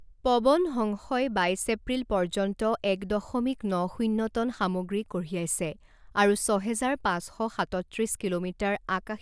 পৱন হংসই বাইছ এপ্ৰিল পৰ্যন্ত এক দশমিক ন শূণ্য টন সামগ্ৰী কঢ়িয়াইছে আৰু ছহেজাৰ পাঁচ শ সাতত্ৰিছ কিলোমিটাৰ আকাশী